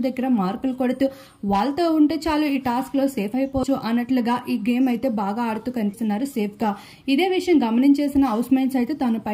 దగ్గర మార్కులు కొడుతూ వాళ్ళతో ఉంటే చాలు ఈ టాస్క్ లో సేఫ్ అయిపోవచ్చు అన్నట్లుగా ఈ గేమ్ అయితే బాగా ఆడుతూ కనిపిస్తున్నారు సేఫ్ గా ఇదే విషయం గమనించేసిన హౌస్ మైన్స్ అయితే తన